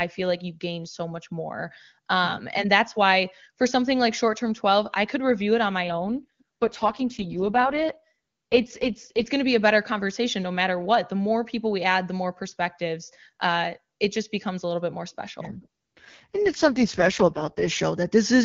i feel like you gain so much more um and that's why for something like short term 12 i could review it on my own but talking to you about it it's it's it's going to be a better conversation no matter what the more people we add the more perspectives uh it just becomes a little bit more special yeah. and it's something special about this show that this isn't